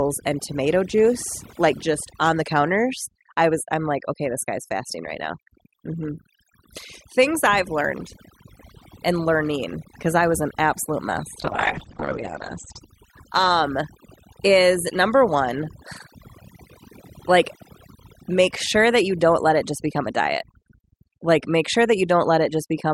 and tomato juice, like just on the counters. I was, I'm like, okay, this guy's fasting right now. Mm-hmm. Things I've learned and learning, because I was an absolute mess today, I want to be honest, um, is number one, like, make sure that you don't let it just become a diet. Like, make sure that you don't let it just become